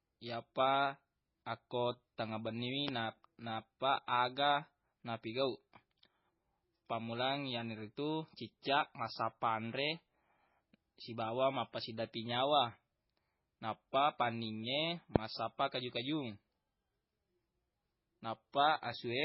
yappa akko tengnga benni wi nap- nappa aga napigau pammulang iyanaritu ciccaq massappa anre sibawa mappasidapi nyawa nappa panningnge massappa kaju-kajung nappa asu